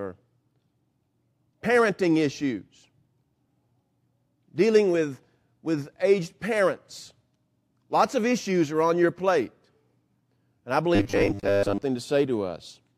or parenting issues. Dealing with, with aged parents. Lots of issues are on your plate. And I believe James has something to say to us.